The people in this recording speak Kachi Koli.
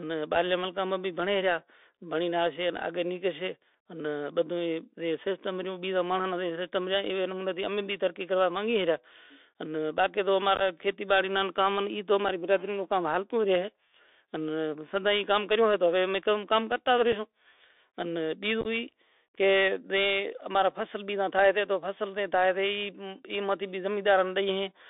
باھر مَلکاں ماں بھی بھنڑے رہیا۔ بھنڑین آوشے آگل نگشے۔ ان بدھوئے وی سسٹم رہیو بیجا ماڑاں نا سسٹم رہیا اوی نمرے تھی امے بھی ترقی کروا مانگے رہیا ان باقی تو امارا کھیتی باڑی نا ان کام ای تو اماری برادری نو کام ھلتو رہے ھے انا صدائے کام کریو ھے تو ھوے ھم کام کرتا رہیشوں۔ ان بیجو ای کہ اے امارا فصل بھی نہ تھائے تے تو فصل تھے تھائے تی ایما تھے زمینداروں نے دیئے ھیں۔